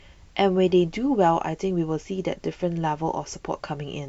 and when they do well I think we will see that different level of support coming in